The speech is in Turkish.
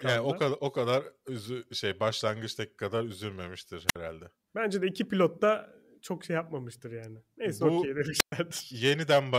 kaldı. Yani o kadar o kadar üzü şey başlangıçtaki kadar üzülmemiştir herhalde. Bence de iki pilot da çok şey yapmamıştır yani. Neyse okey demişlerdir. Yeniden